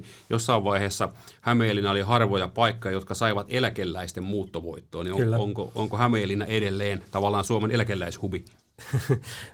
Jossain vaiheessa Hämeenlinna oli harvoja paikkoja, jotka saivat eläkeläisten muuttovoittoon. Niin on, onko, onko Hämeenlinna edelleen tavallaan Suomen eläkeläishubi?